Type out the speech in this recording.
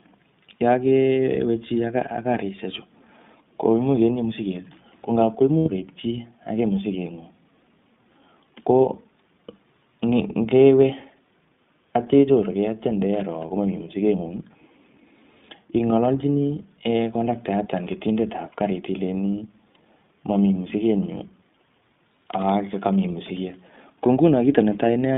Yoon kewe chi ak karisiek chu ko imuche ketinye masiket, ko ngap chi ake masiket nyin ko nde wee aitia ichorukee aitia iroo komami masiket ng'ung ih ing alalchine conductor ileini mamii masiket nyun, ak kamiiasiket . Ko ngunon kit neyae